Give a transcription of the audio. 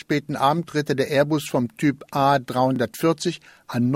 späten Abend drehte der Airbus vom Typ A340 erneut